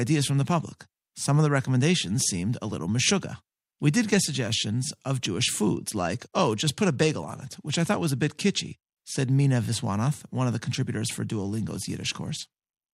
ideas from the public some of the recommendations seemed a little meshuggah. We did get suggestions of Jewish foods, like, oh, just put a bagel on it, which I thought was a bit kitschy, said Mina Viswanath, one of the contributors for Duolingo's Yiddish course.